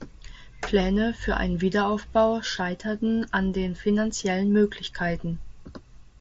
Pläne für einen Wiederaufbau scheiterten an den finanziellen Möglichkeiten.